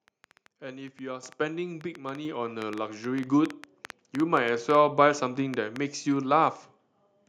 and if you're spending big money on a luxury good you might as well buy something that makes you laugh